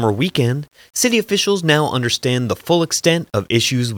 weekend, city officials now understand the full extent of issues with